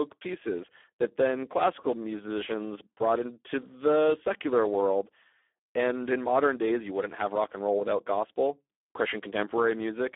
pieces that then classical musicians brought into the secular world. And in modern days, you wouldn't have rock and roll without gospel. Christian contemporary music